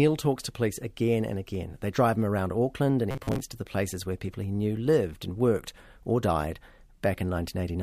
Neil talks to police again and again. They drive him around Auckland and he points to the places where people he knew lived and worked or died back in 1989.